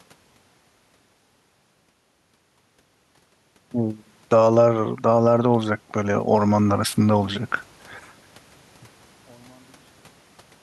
Bu Dağlar dağlarda olacak böyle ormanın arasında olacak. Orman demişken başka bir